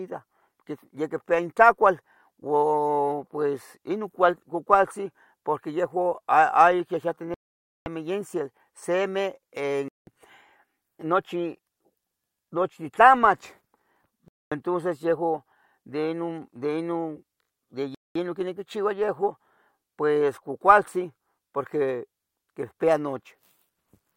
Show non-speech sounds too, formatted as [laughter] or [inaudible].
yeh quipeyah intlacual uo pues inon cuacualtzin porque yehuan ayic yahtenemih insel [hesitation] nochi tlamach entonces yayinon quichiuah yehuan pues cualcualtzin porque quipeyah nochi.